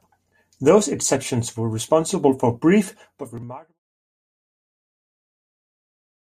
Those exceptions were responsible for brief, but remarkable resurgences of Roman power.